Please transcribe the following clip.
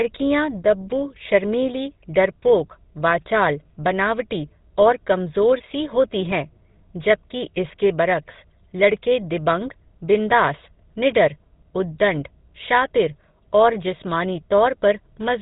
लड़कियां दब्बू शर्मीली डरपोक वाचाल बनावटी और कमज़ोर सी होती हैं, जबकि इसके बरक्स, लड़के दबंग बिंदास निडर उद्दण्ड शातिर और जिस्मानी तौर पर